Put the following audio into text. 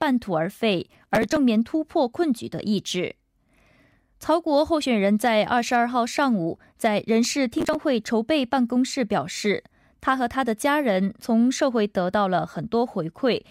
半途而废。而正面突破困局的意志，曹国候选人在二十二号上午在人事听证会筹备办公室表示，他和他的家人从社会得到了很多回馈，